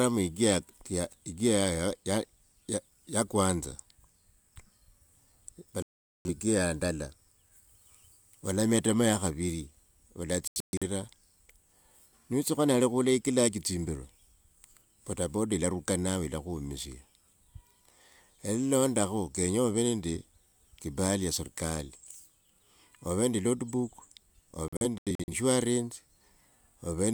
e gear, e gear ya kwanza, vala mbu gear ya andala, olametamo ya khaviri, olatsirira. Niwitsukhana walakhula e clutch tsimbiro bodaboda ilaruka nawe ilakhumisia. E lilondakho kenya kenya ove nende kibali ya sirikali, ovee nende e logbook, ove nende insurance, ove